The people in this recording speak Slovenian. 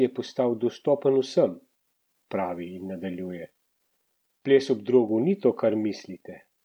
je postal dostopen vsem," pravi in nadaljuje: "Ples ob drogu ni to, kar mislite.